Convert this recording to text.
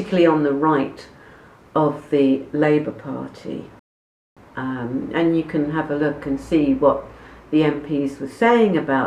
particularly on the right of the Labour Party, um, and you can have a look and see what the MPs were saying about